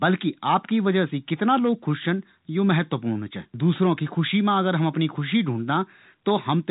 बल्कि आपकी वजह सी कितना लोग खुश छन यू महत्त्वपूर्ण च। दूसरों की ख़ुशी मा हम अपणी ख़ुशी ढूँढदा त हम